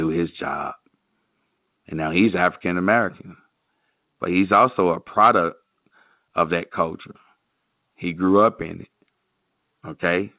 do his job. And now he's African American, but he's also a product of that culture. He grew up in it. Okay?